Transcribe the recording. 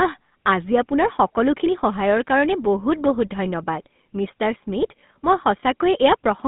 বাহ, আজি আপোনাৰ সকলোখিনি সহায়ৰ কাৰণে বহুত বহুত ধন্যবাদ, মিষ্টাৰ স্মিথ। মই সঁচাকৈয়ে এয়া